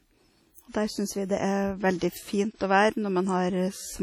Og der syns vi det er veldig fint å være når man har små